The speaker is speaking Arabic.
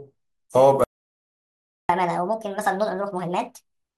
اه بأمانة وممكن مثلا نروح نروح مهمات